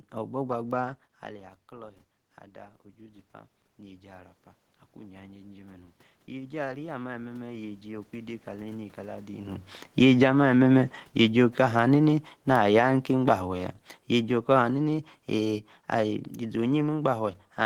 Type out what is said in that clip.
ogboba baaa ali auorkphe ada osiuzipa yasi arrapa meei nom Yasi arrii ame alimee, o-ki de kali ene ka adii nom, yasi ama alimemi yaji orka yaa ni-ni awor ayaa niki igbaa awae yaa yasi orka ihaa ni ae̱ yasi oyim igbaa-wae, yaa ni